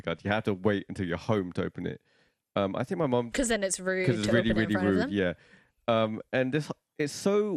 cards. You have to wait until you're home to open it. Um, I think my mom because then it's rude because it's really really rude. Yeah, um, and this it's so